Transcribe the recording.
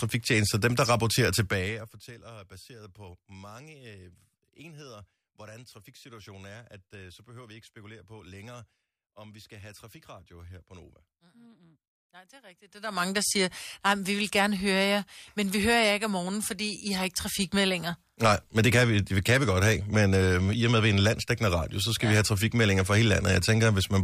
trafiktjenester, dem der rapporterer tilbage og fortæller baseret på mange øh, enheder, hvordan trafiksituationen er, at øh, så behøver vi ikke spekulere på længere, om vi skal have trafikradio her på Nova. Mm-hmm. Nej, det er rigtigt. Det er der mange, der siger, nej, vi vil gerne høre jer, men vi hører jer ikke om morgenen, fordi I har ikke trafikmeldinger. Nej, men det kan vi, det kan vi godt have. Men øh, i og med, at vi er en landstækkende radio, så skal ja. vi have trafikmeldinger fra hele landet. Jeg tænker, hvis man